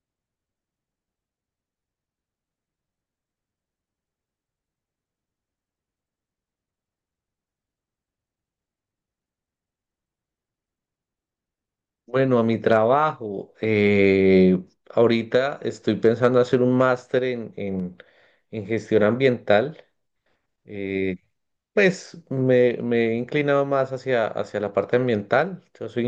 Bueno, a mi trabajo. eh, ahorita estoy pensando hacer un máster en, en- en gestión ambiental. eh, pues me, me he inclinado más hacia, hacia la parte ambiental. Yo soy